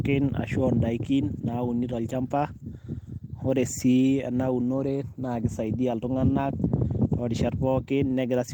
pookin ashu odaikin nauni tolchamba, ore si enaunore, naa kisaidia iltung'anak torishat pookin. Negira si